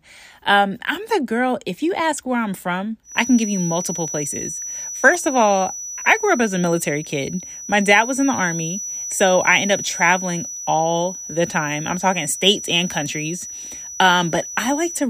um, I'm the girl, if you ask where I'm from, I can give you multiple places. First of all, I grew up as a military kid. My dad was in the army, so I end up traveling all the time. I'm talking states and countries. Um, but I like to